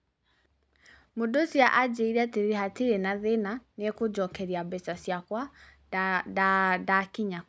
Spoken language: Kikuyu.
Mũndũ ũcio anjĩrire atĩrĩrĩ, hatirĩ na thĩna, nĩekũnjokeria mbeca ciakwa,